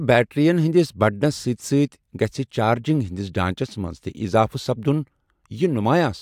بیٹرِین ہندِس بڈنس سۭتۍ سۭتۍ گژھِ چارجِنگ ہندِس ڈانچس منز تہِ اضافہٕ سپدن ، یہِ نمایاں